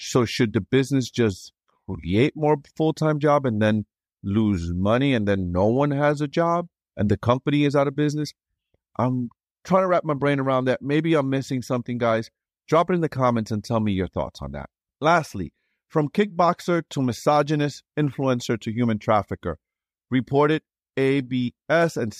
So should the business just create more full time job and then lose money and then no one has a job and the company is out of business? I'm trying to wrap my brain around that. Maybe I'm missing something, guys. Drop it in the comments and tell me your thoughts on that. Lastly, from kickboxer to misogynist, influencer to human trafficker. Reported ABS and